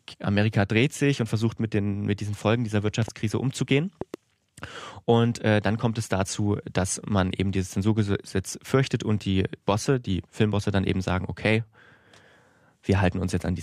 Amerika dreht sich und versucht mit, den, mit diesen Folgen dieser Wirtschaftskrise umzugehen. Und äh, dann kommt es dazu, dass man eben dieses Zensurgesetz fürchtet und die Bosse, die Filmbosse dann eben sagen, okay, wir halten uns jetzt an